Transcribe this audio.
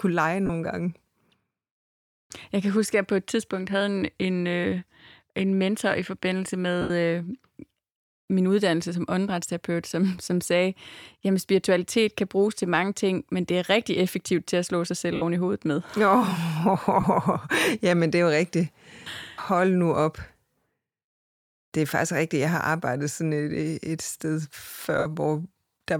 kunne lege nogle gange. Jeg kan huske, at jeg på et tidspunkt havde en, en, øh, en mentor i forbindelse med øh, min uddannelse som åndedrætsterapeut, som, som sagde, jamen spiritualitet kan bruges til mange ting, men det er rigtig effektivt til at slå sig selv oven i hovedet med. Oh, oh, oh, oh. Jamen, det er jo rigtigt. Hold nu op det er faktisk rigtigt, jeg har arbejdet sådan et, et sted før, hvor der